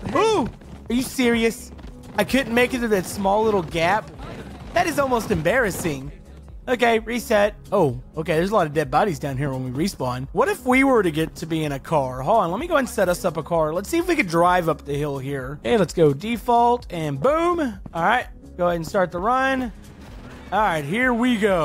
Ooh, are you serious? I couldn't make it to that small little gap. That is almost embarrassing. Okay, reset. Oh, okay, there's a lot of dead bodies down here when we respawn. What if we were to get to be in a car? Hold on, let me go and set us up a car. Let's see if we could drive up the hill here. Okay, let's go default and boom. All right, go ahead and start the run. All right, here we go.